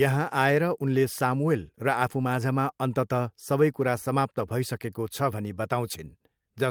यहाँ आएर उनले सामुएल र आफूमाझमा अन्ततः सबै कुरा समाप्त भइसकेको छ भनी बताउँछिन्